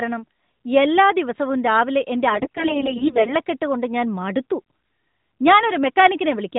കാരണം എല്ലാ ദിവസവും രാവിലെ എന്റെ അടുക്കളയിലെ ഈ വെള്ളക്കെട്ട് കൊണ്ട് ഞാൻ മടുത്തു ! ഞാൻ ഒരു മെക്കാനിക്കിനെ വിളിക്കാൻ